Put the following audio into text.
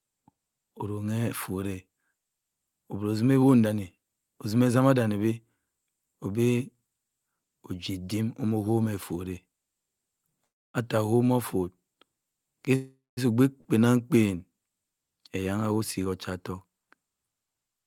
ode-oronghe ugfu. obera otima ewon danne osim esama daghe bi. ojediek ma ohom uffu. ke-osi kope kpan-akpan ehama ku-osi ka ocha-tok.